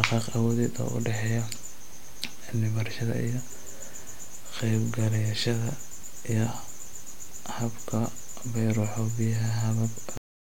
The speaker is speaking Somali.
dhaqdhaqaaq awoodeed oo u dhexeeya cilmi-baarayaasha iyo ka qaybgalayaasha, iyo habka PEER wuxuu bixiyaa habab cusub